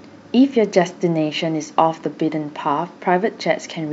if your destination is off the beaten path private jets can